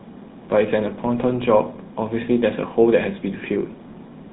but it's an important job obviously there's a hole that has to be to filled